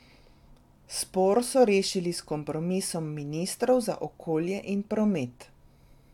Spor so rešili s kompromisom ministrov za okolje in promet.